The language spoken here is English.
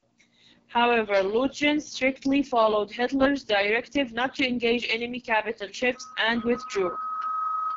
However, Lutjens strictly followed Hitler's directive not to engage enemy capital ships, and withdrew.